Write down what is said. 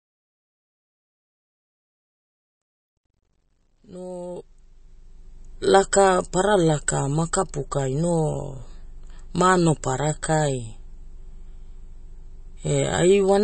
no para laka ma kapu kai, no ma anopara ka ai. E ai wanai